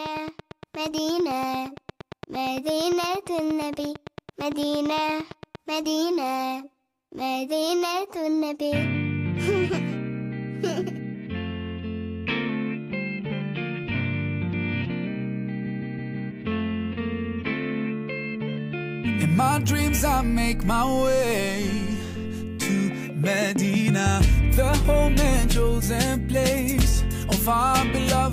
مدينة مدينة Medina, Medina, Medina, مدينة النبي In my dreams I make my way to Medina The home and chosen place of our